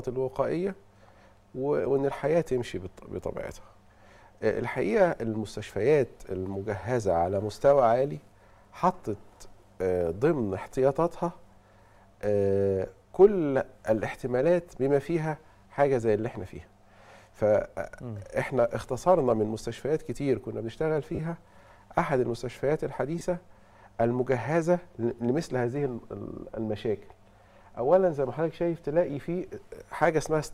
الوقائيه وان الحياه تمشي بطبيعتها آه، الحقيقه المستشفيات المجهزه على مستوى عالي حطت ضمن احتياطاتها كل الاحتمالات بما فيها حاجه زي اللي احنا فيها فاحنا اختصرنا من مستشفيات كتير كنا بنشتغل فيها احد المستشفيات الحديثه المجهزه لمثل هذه المشاكل اولا زي ما حضرتك شايف تلاقي في حاجه اسمها